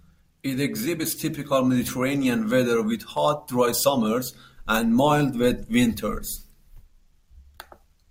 It exhibits typical Mediterranean weather with hot, dry summers and mild, wet winters.